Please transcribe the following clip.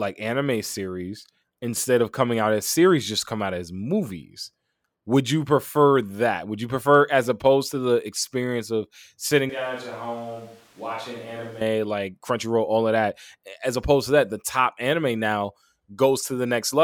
like anime series instead of coming out as series just come out as movies would you prefer that would you prefer as opposed to the experience of sitting down at your home watching anime like crunchyroll all of that as opposed to that the top anime now goes to the next